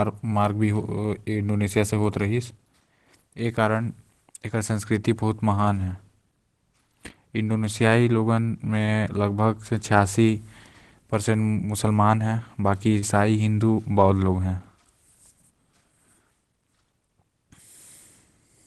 ए सभ्यता म आते।